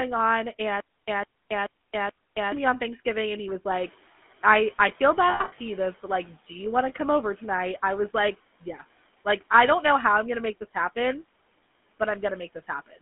on and me on Thanksgiving and he was like, I I feel bad asking you this, but like, do you want to come over tonight? I was like, yes. Like, I don't know how I'm gonna make this happen, but I'm gonna make this happen.